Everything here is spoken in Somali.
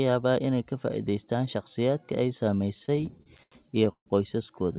yaabaa inay ka faa'iidaystaan ​​shakhsiyaadka ay saamaysay iyo qoysaskooda.